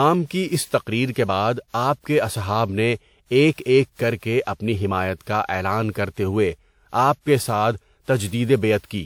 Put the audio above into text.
امام کی اس تقریر کے بعد آپ کے اصحاب نے ایک ایک کر کے اپنی حمایت کا اعلان کرتے ہوئے آپ کے ساتھ تجدیدِ بیعت کی۔